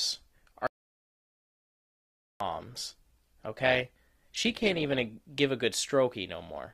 are palms. Okay? She can't even give a good strokey no more.